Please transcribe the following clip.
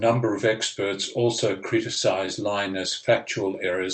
number of experts also criticised Lynas's factual errors